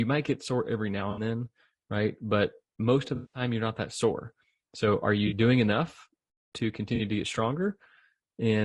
might get sore every now then, right? But most of time you're not that sore. So, are you doing enough to continue to get stronger? And